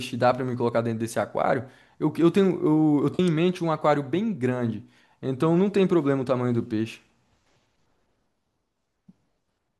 e dá pra me colocar dentro desse aquário? Eu, eu tenho, eu eu tenho em mente um aquário bem grande. Então não tem problema o tamanho do peixe.